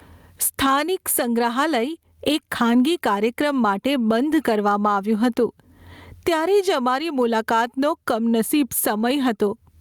સ્થાનિક સંગ્રહાલય એક ખાનગી કાર્યક્રમ માટે બંધ કરવામાં આવ્યું હતું, ત્યારે જ અમારી મુલાકાતનો કમનસીબ સમય હતો.